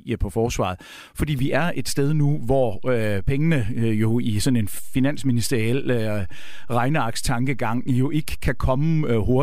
øh, på forsvaret grad. Fordi vi er et sted nu, hvor øh, pengene øh, jo i sådan en finansministeriel øh, regnearkstankegang jo ikke kan komme øh,